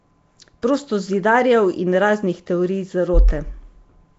Prostozidarjev in raznih teorij zarote?